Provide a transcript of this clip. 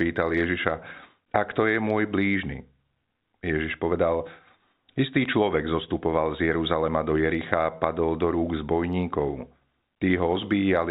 opýtal Ježiša, a kto je môj blížny? Ježiš povedal, istý človek zostupoval z Jeruzalema do Jericha a padol do rúk zbojníkov. Tí ho ozbíjali,